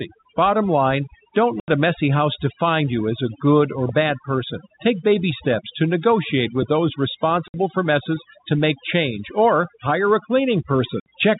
Bottom line, don't let a messy house define you as a good or bad person. Take baby steps to negotiate with those responsible for messes to make change or hire a cleaning person. Check